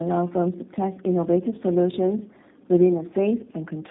allow firms to test innovative solutions within a safe and controlled